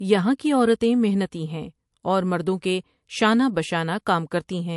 یہاں کی عورتیں محنتی ہیں اور مردوں کے شانہ بشانہ کام کرتی ہیں